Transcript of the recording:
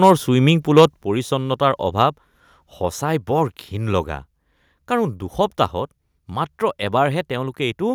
swimming পুলত পৰিচ্ছন্নতাৰ অভাৱ সঁচাই বৰ ঘিণ লগা কাৰণ দুসপ্তাহত মাত্ৰ এবাৰহে তেওঁলোকে এইটো